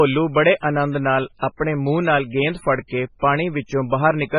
ਭੋਲੂ ਬੜੇ ਆਨੰਦ ਨਾਲ ਆਪਣੇ ਮੂੰਹ ਨਾਲ ਗੇਂਦ ਫੜ੍ਹ ਕੇ ਪਾਣੀ ਵਿੱਚੋਂ ਬਾਹਰ ਨਿਕਲ